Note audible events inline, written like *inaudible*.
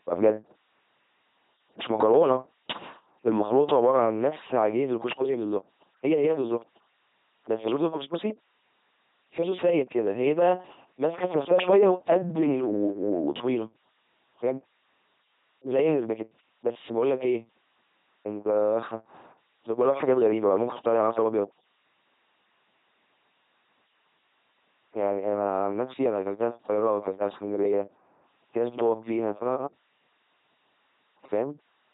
بقى بجد مش مكرونه المخروطه عباره عن نفس عجينه الكسكسي بالظبط هي هي بالظبط بس شفت الكسكسي تحسه سايب كده هي بقى ماسكه في نفسها شويه وقد ال... و... و- وطويله فاهم زي الاسباجيتي بس بقول لك ايه انت *laughs* بتاكلها بحاجات غريبه بقى ممكن تحط عليها عسل ابيض يعني انا عن نفسي انا اكلتها في القاهره اكلتها في اسكندريه في ناس بتقف بيها ف أنت فاهم